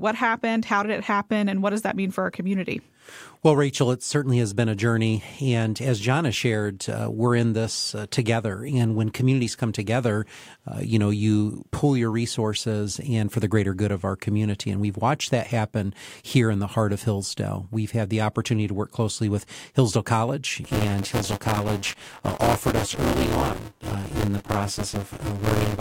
What happened? How did it happen? And what does that mean for our community? Well, Rachel, it certainly has been a journey. And as Jana shared, uh, we're in this uh, together. And when communities come together, uh, you know, you pull your resources and for the greater good of our community. And we've watched that happen here in the heart of Hillsdale. We've had the opportunity to work closely with Hillsdale College, and Hillsdale College uh, offered us early on uh, in the process of uh, learning